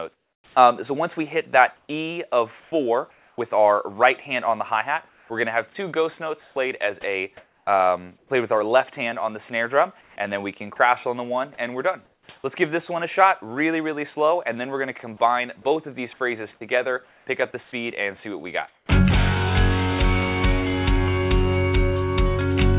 notes. Um, so once we hit that E of 4 with our right hand on the hi-hat, we're going to have two ghost notes played as a um, played with our left hand on the snare drum, and then we can crash on the one, and we're done. Let's give this one a shot really, really slow, and then we're going to combine both of these phrases together, pick up the speed, and see what we got.